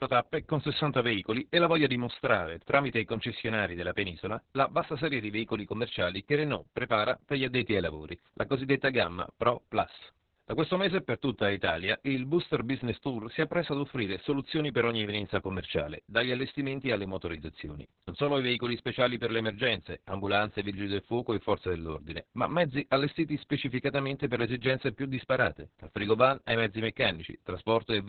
tappe con 60 veicoli e la voglia di mostrare, tramite i concessionari della penisola, la vasta serie di veicoli commerciali che Renault prepara per gli addetti ai lavori, la cosiddetta gamma Pro Plus. Da questo mese per tutta Italia il Booster Business Tour si appresta ad offrire soluzioni per ogni evidenza commerciale, dagli allestimenti alle motorizzazioni. Non solo i veicoli speciali per le emergenze, ambulanze, vigili del fuoco e forze dell'ordine, ma mezzi allestiti specificatamente per esigenze più disparate, dal frigoban ai mezzi meccanici, trasporto e